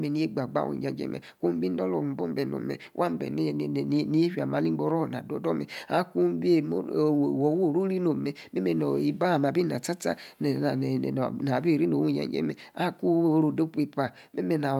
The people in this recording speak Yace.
ye-baa. awu. ija jie mer. ku bi-idola. oh-bor-beeh. waa beeh. nie-yefia. ma. ali-igboru orr. na. dodor mer aku-bi wu-wuu. ori-ri-nomeh. memer. ni-ebi. amer. abi. na-sta-asta. na-bi rie no. owu-ija-jie. mer. aku-oru-odo-opuu-epa-memer-